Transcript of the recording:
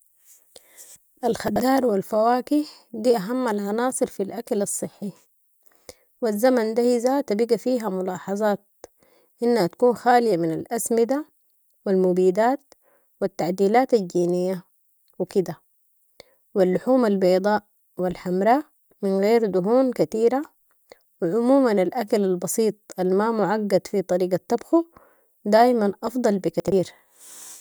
الخدار و الفواكه، دي اهم العناصر في الاكل الصحي و الزمن ده هي زاتها بقى فيها ملاحظات، انها تكون خاليه من الاسمده و المبيدات و التعديلات الجينيه و كده و اللحوم البيضاء و الحمرة، من غير دهون كتيرة و عموما الاكل البسيط الما معقد في طريقة طبخو، دايما افضل بكتير.